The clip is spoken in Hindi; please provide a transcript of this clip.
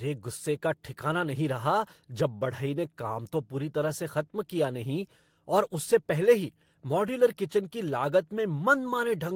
गुस्से का ठिकाना नहीं रहा जब बढ़ई ने काम तो पूरी तरह से खत्म किया नहीं और उससे पहले ही मॉड्यूलर किचन की लागत में मनमाने ढंग